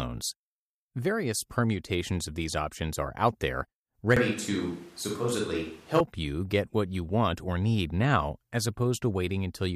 loans? Various permutations of these options are out there, ready to supposedly help you get what you want or need now as opposed to waiting until you